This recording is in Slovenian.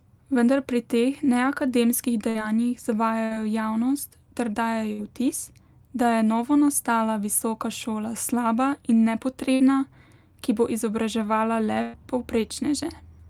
Vendar pri teh neakademskih dejanjih zavajajo javnost ter dajejo vtis, da je novonastala visoka šola slaba in nepotrebna, ki bo izobraževala le povprečneže.